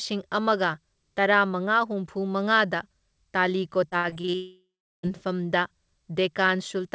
ꯂꯤꯁꯤꯡ ꯑꯃꯒ ꯇꯔꯥꯃꯉꯥ ꯍꯨꯝꯐꯨꯃꯉꯥꯗ ꯇꯂꯤꯀꯣꯇꯒꯤ ꯂꯥꯟꯐꯝꯗ ꯗꯦꯛꯀꯥꯟ